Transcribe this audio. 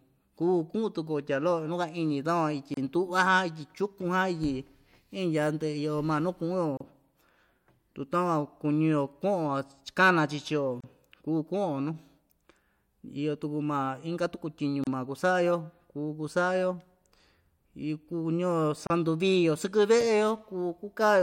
kuu ku'un tuku‑yo tya lo'o nuu kuaiñi takuan ityi ndu'va jan ityi chukun jan ityi indya ndɨ'ɨ iyo maa nu ku'un‑yo tu takuan kuñi‑yo ku'un‑yo cha kana‑chi chiio kuu ku'un‑yo nu iyo tuku maa inka tuku tyiñu maa kusa'a‑yo kuu kusa'a‑yo sanduvii‑yo sɨkɨ ve'e‑yo kuu kukaa-yo